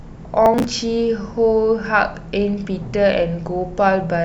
Owyang Chi Ho Hak Ean Peter and Gopal